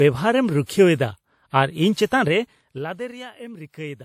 ᱵᱮᱣᱦᱟᱨᱮᱢ ᱨᱩᱠᱷᱤᱭᱟᱹᱣ ᱮᱫᱟ ᱟᱨ ᱤᱧ ᱪᱮᱛᱟᱱ ᱨᱮ ᱞᱟᱫᱮ ᱨᱮᱭᱟᱜ ᱮᱢ ᱨᱤᱠᱟᱹ ᱮᱫᱟ